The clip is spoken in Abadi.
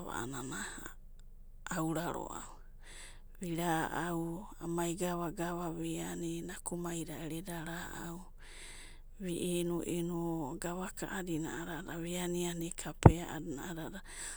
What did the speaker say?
auraroava vi'ra'au, amai gava gava vi'au nakumaida ero eda ra'au, vi'inuinu, gavaka a'adina, vi'aniani kapea a'adina a'adada